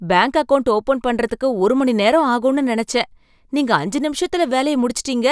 Bank account open பண்றதுக்கு ஒரு மணிநேரம் ஆகும்னு நினைச்சேன், நீங்க அஞ்சு நிமிஷத்துல வேலைய முடிச்சிட்டீங்க.